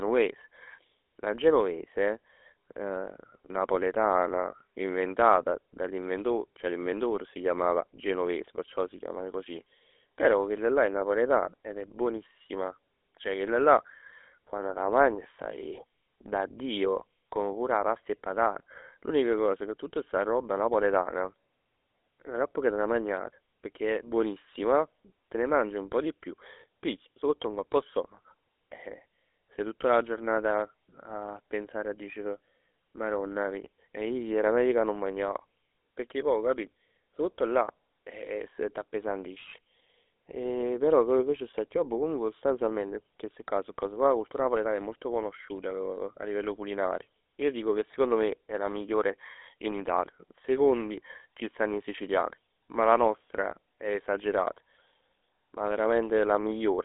genuves. La genovese napoletana, inventata dall'inventore, ceh l'inventore si chiamava Genovese. Perciò si chiama così. Però chella'llà è napoletana ed è buonissima. Ceh chella'llà quann t' 'a magn stai da Dio. Come anche 'a past 'e patan. L'unica cosa, che tutta sta roba napoletana, aropp che t' 'a magnat, pecchè è buonissima, te ne mangi un pò di più, pigl, si vott ngopp 'o stomaco e stai tutta una giornata a pensare e dicere, Maronna mij, e ij era meglio ca nun magnav. Pecchè poi capit, s' vott là e s'appesantisc. E però che c' sta chiù? Vabbe sostanzialmente cheste'ccà so 'e cose. Poi 'a cultura napoletana è molto conosciuta a livello culinario. Io dico che seconodo me è la migliore in Italia. Secondi ci stann 'e sicilian. Ma la nostra è esagerata. Ma veramente la migliore